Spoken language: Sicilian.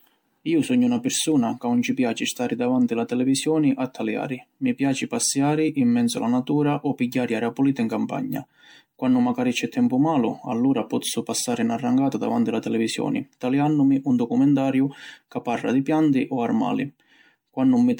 Iu sugnu na pirsuna ca ‘un ci piaci stari davanti la televisioni a taliari. Mi piaci passiari in menzu la natura o pigghiari aria pulita in campagna. Quannu macari c’è malu tempu, allura pozzu passari na rancata davanti la televisioni taliannumi un documentariu ca parra di pianti o armali. Quannu ‘un mi